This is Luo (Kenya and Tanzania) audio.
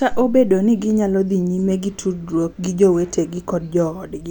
obedo ni ginyalo dhi nyime gi tudruok gi jowetegi kod joodgi